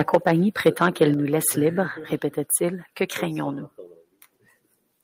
Compagnie prétend qu’elle nous laisse libres, répétait-il, que craignons-nous?